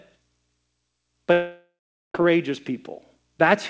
but courageous people. That's